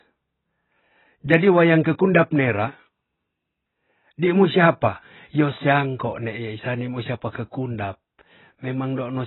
jadi wayang kukendap nera di mu siapa yo seangko ne yei sa ni mo syapa kekundap. memang doono